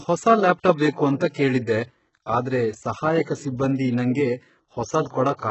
ಹೊಸ ಲ್ಯಾಪ್ಟಾಪ್ ಬೇಕು ಅಂತ ಕೇಳಿದ್ದೆ, ಆದ್ರೆ ಸಹಾಯಕ ಸಿಬ್ಬಂದಿ ನಂಗೆ ಹೊಸಾದ್